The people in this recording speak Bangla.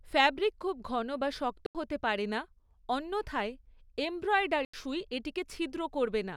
ফ্যাব্রিক খুব ঘন বা শক্ত হতে পারে না, অন্যথায় এমব্রয়ডারি সুই এটিকে ছিদ্র করবে না।